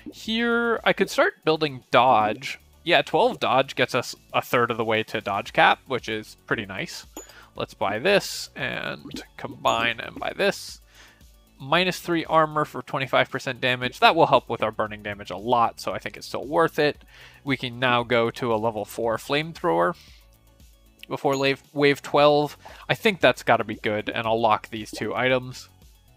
Here, I could start building dodge. Yeah, 12 dodge gets us a third of the way to dodge cap, which is pretty nice. Let's buy this, and combine and buy this. Minus 3 armor for 25% damage. That will help with our burning damage a lot, so I think it's still worth it. We can now go to a level 4 flamethrower before wave, wave 12. I think that's got to be good, and I'll lock these two items.